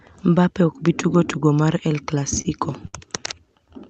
Mbape ok bi tugo tugo mar El Classico